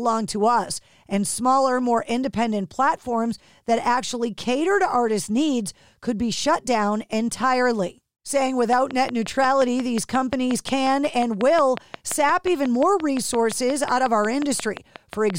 along to us and smaller, more independent platforms that actually cater to artists' needs could be shut down entirely saying without net neutrality, these companies can and will sap even more resources out of our industry. For